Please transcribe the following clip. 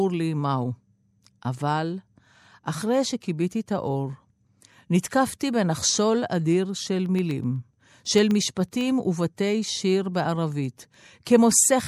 לי מהו. אבל אחרי שכיביתי את האור, נתקפתי בנחשול אדיר של מילים, של משפטים ובתי שיר בערבית, כמו